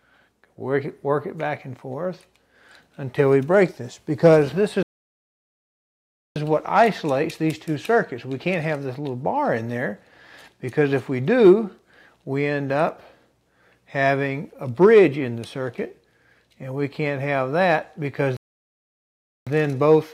Work it, work it back and forth until we break this because this is what isolates these two circuits. We can't have this little bar in there because if we do, we end up having a bridge in the circuit and we can't have that because then both